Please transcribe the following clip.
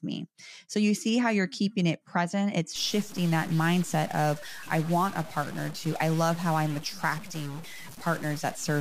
me. So you see how you're keeping it present. It's shifting that mindset of I want a partner to I love how I'm attracting partners that serve